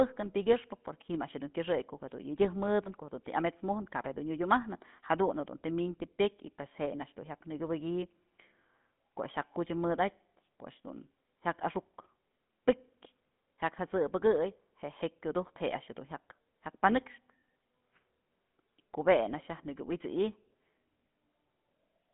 ti'ikyëxpë porque ji'im a'ax dun kyëxëk ko'o jedun yëdyëj mëdën ko'o jedun të yamët's mujnë kap jedun nyudumajnë jadun jeduntë myëñ të pyetë y pues je'ena a'ax dun jyak nëkubëky ko'o a'ax jyak kuch mëdatyë ko'o a'ax jedun jyak axu'uk pëkyë jyak jët'së pëkëy je'e jekyë kudujtë je'e a'ax dun jyak jyak panëkx pyë kubën a'ax nëkyuwit'sëyi.